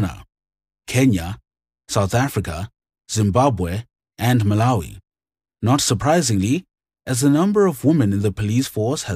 Kenya, South Africa, Zimbabwe, and Malawi. Not surprisingly, as the number of women in the police force has